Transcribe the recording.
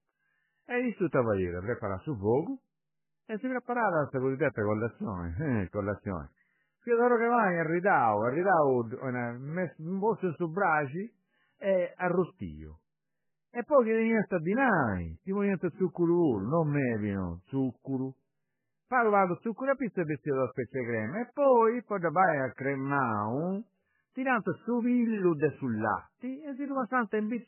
E issu ita fadiat, preparat su fogu, e si preparat sa cosidetta colazioni, colazioni, fiat u' arrog'e pani arridau, arridau 'olit nai messo, postu in su braxi, e arrustiu, e poi chi teniast dinai ti poniant tzuccuru puru, non meli no, tzuccuru. Pagu pagu tzuccuru e bessiat una specie 'e crema e poi po dda fai acremau tirant su pillu de su lati e si ddu passant in pitzus